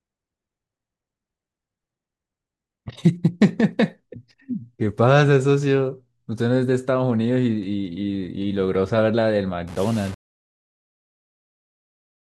¿Qué pasa, socio? Usted no es de Estados Unidos y, y, y, y logró saber la del McDonald's.